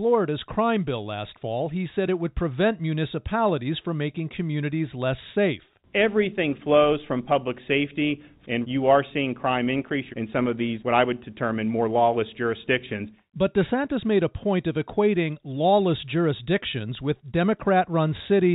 Florida's crime bill last fall, he said it would prevent municipalities from making communities less safe. Everything flows from public safety, and you are seeing crime increase in some of these, what I would determine, more lawless jurisdictions. But DeSantis made a point of equating lawless jurisdictions with Democrat run cities